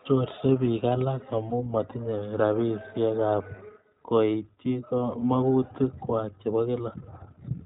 Chorsei piik alake amun matinyei ropisyet ap koitchi mautik kwak che po kila